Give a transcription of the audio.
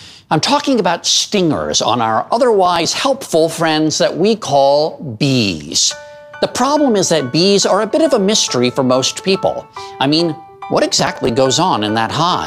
I'm talking about stingers on our otherwise helpful friends that we call bees. The problem is that bees are a bit of a mystery for most people. I mean, what exactly goes on in that hive?